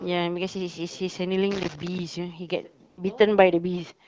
ya because he he's he's handling the bees you know he get bitten by the bees